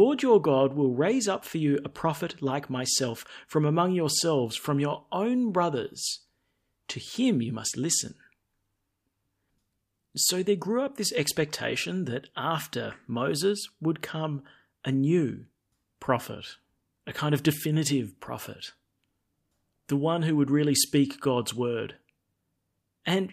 Lord your God will raise up for you a prophet like myself from among yourselves, from your own brothers. To him you must listen. So there grew up this expectation that after Moses would come a new prophet, a kind of definitive prophet, the one who would really speak God's word. And,